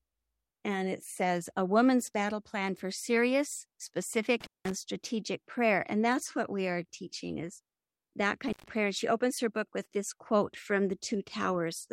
And it says, A Woman's Battle Plan for Serious, Specific, and Strategic Prayer. And that's what we are teaching is that kind prayer. And She opens her book with this quote from The Two Towers,